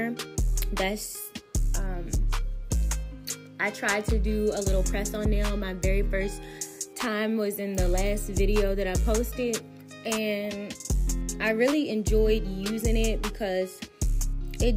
that's um, I tried to do a little press on nail. My very first time was in the last video that I posted and I really enjoyed using it because it